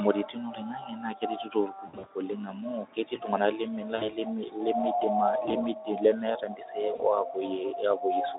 ntumoritin oloing'ang'e na keretito irkumok oleng amu ketii iltung'anak limidim lemeeta mpisai apuoyie